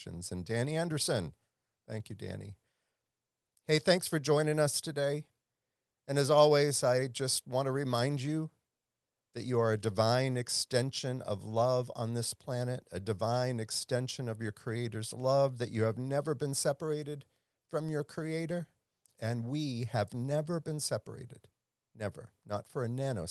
and Danny Anderson. Thank you, Danny. Hey, thanks for joining us today. And as always, I just want to remind you that you are a divine extension of love on this planet, a divine extension of your Creator's love, that you have never been separated from your Creator, and we have never been separated, never, not for a nanosecond